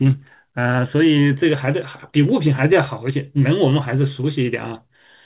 行，呃，所以这个还得还比物品还是要好一些，人我们还是熟悉一点啊。